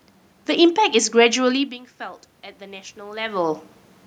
the impact is gradually being felt at the national level